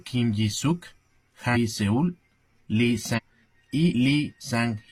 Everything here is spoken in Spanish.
Kim Ji Suk, Han Ye-seul, Lee Sang-woo y Lee Sang-hee.